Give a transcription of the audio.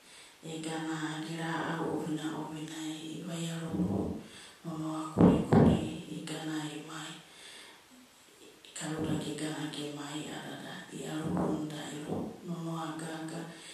ega gera'au ovinai ovinai, i'vaiaruru i'mai. kauda ge'gana ge'mai, i'arurunida ero nonoa gaga,